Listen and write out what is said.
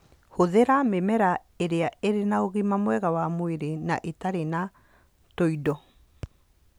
Hũthĩra mĩmera ĩrĩa ĩrĩ na ũgima mwega wa mwĩrĩ na ĩtarĩ na tũindo.